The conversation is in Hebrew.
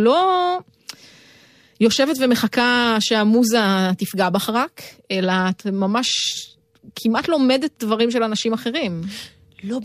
לא... יושבת ומחכה שהמוזה תפגע בך רק, אלא את ממש כמעט לומדת דברים של אנשים אחרים. לא